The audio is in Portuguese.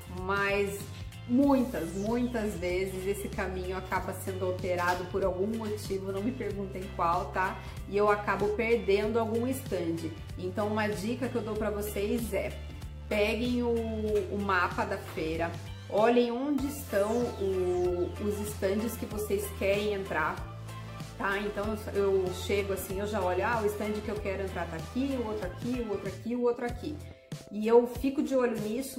Mas muitas, muitas vezes esse caminho acaba sendo alterado por algum motivo, não me perguntem qual, tá? E eu acabo perdendo algum estande. Então uma dica que eu dou para vocês é peguem o, o mapa da feira, olhem onde estão o, os estandes que vocês querem entrar, tá? Então eu, eu chego assim, eu já olho, ah, o estande que eu quero entrar tá aqui, o outro aqui, o outro aqui, o outro aqui. E eu fico de olho nisso